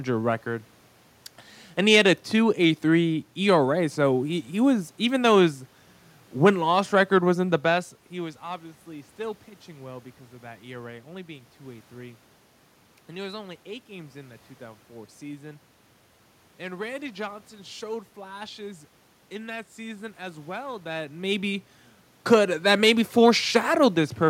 record and he had a two a three ERA. So he, he was even though his win loss record wasn't the best, he was obviously still pitching well because of that ERA, only being two a three. And he was only eight games in the 2004 season. And Randy Johnson showed flashes in that season as well that maybe could that maybe foreshadowed this